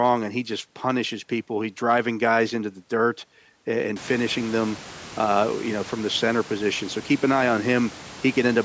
and he just punishes people. He's driving guys into the dirt and finishing them. Uh, you know, from the center position. So keep an eye on him. He could end up